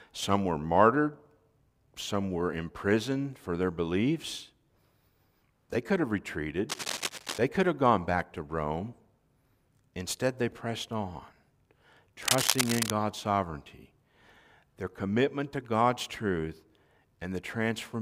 Some were martyred, some were imprisoned for their beliefs. They could have retreated, they could have gone back to Rome. Instead, they pressed on, trusting in God's sovereignty. Their commitment to God's truth and the transformation